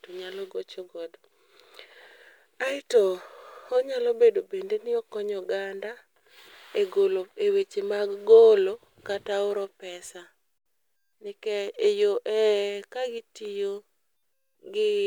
nyalo gocho godo . Aeto onyalo bedo bende ni okony oganda e golo e weche mag golo kata oro pesa . Nikech e yo e kagi tiyo gi